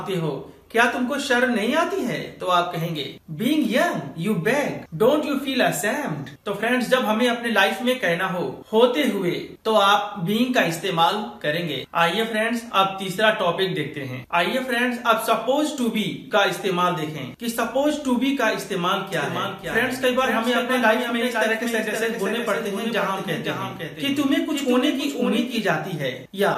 मांगते हो क्या तुमको शर्म नहीं आती है तो आप कहेंगे being young you beg don't you feel ashamed तो फ्रेंड्स जब हमें अपने लाइफ में कहना हो होते हुए तो आप बींग का इस्तेमाल करेंगे आइए फ्रेंड्स अब तीसरा टॉपिक देखते हैं आइए फ्रेंड्स अब सपोज टू बी का इस्तेमाल देखें कि सपोज टू बी का इस्तेमाल क्या है फ्रेंड्स कई बार हमें अपने लाइफ में इस तरह के सेंटेंसेस बोलने पड़ते हैं जहां हम कहते हैं कि तुम्हें कुछ होने की उम्मीद की जाती है या